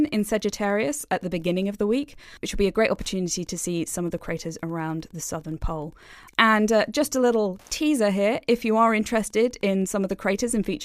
in Sagittarius at the beginning of the week, which will be a great opportunity to see some of the craters around the southern pole. And uh, just a little teaser here if you are interested in some of the craters and features